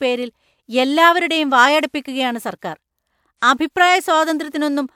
പേരിൽ എല്ലാവരുടെയും വായടപ്പിക്കുകയാണ് സർക്കാർ. അഭിപ്രായസ്വാതന്ത്ര്യത്തിനൊന്നും